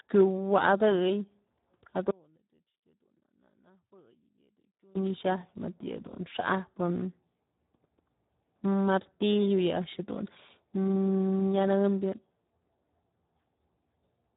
kyuwa'atëy jadun ëch dun na najuëy yëdun tyun xaj mëd yëdun xa'ajpë martillo yë a'ax dun nyënëmbyë.